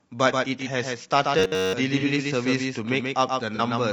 but it has started a delivery service to make up the numbers